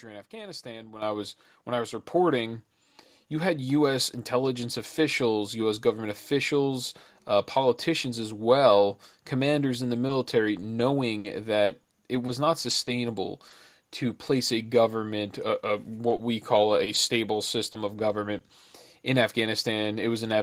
in Afghanistan. When I was when I was reporting, you had U.S. intelligence officials, U.S. government officials, uh, politicians as well, commanders in the military, knowing that it was not sustainable to place a government, uh, uh, what we call a stable system of government, in Afghanistan. It was